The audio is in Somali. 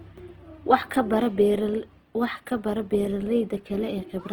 Wax ka baro beeraleyda kale ee khibradda